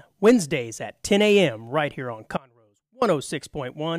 Wednesdays at 10 a.m., right here on 106.1